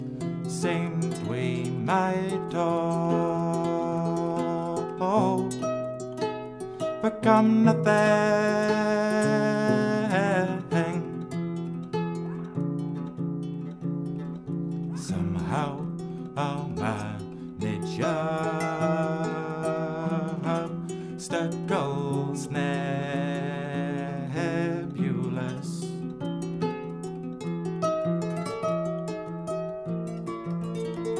Seemed we might overcome nothing. Somehow. Rosemary.